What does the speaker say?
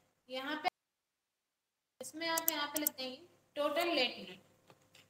यहाँ पे इसमें आप यहाँ पे लिख देंगे टोटल लेट मिनट